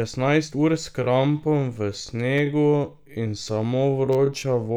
Šestnajst ur s krampom v snegu in samo vroča